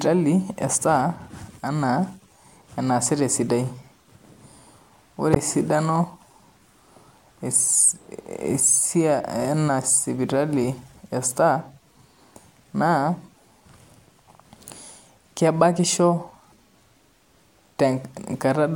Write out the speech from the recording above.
sipitali ee star anaa enaasita esidaii ore esidano ena sipitali ee star naa kebakisho tenkata